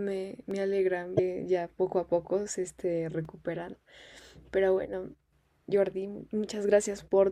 me, me alegra que ya poco a poco se esté recuperando. Pero bueno, Jordi, muchas gracias por